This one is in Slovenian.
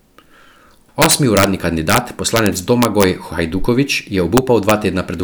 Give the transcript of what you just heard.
Osmi uradni kandidat, poslanec Domagoj Hajduković, je obupal dva tedna pred